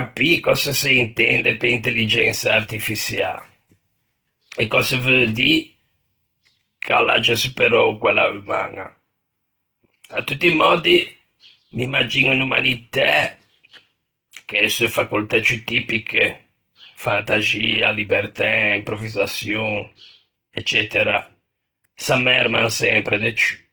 capî cöse se intende pe intelligensa artifiçiâ, e cöse veu dî ch'a l'agge superou quella umaña. À tutti i mòddi, m'imagiño unn'umanitæ che e seu facoltæ ciù tipiche, fantaxia, libertæ, improvvisaçion, eccetera, s'ammerman sempre de ciù.